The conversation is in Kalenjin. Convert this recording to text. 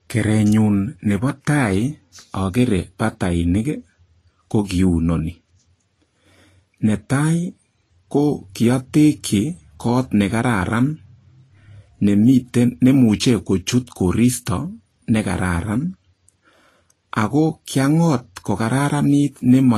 Kerenyun nebo tai akere batainik kokiunoni netai ko kiatekchi koot ne kararan neimuche kochut koristo nekararan ako kiangot ko kararanit